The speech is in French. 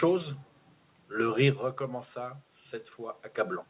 choses! le rire recommença, cette fois accablant.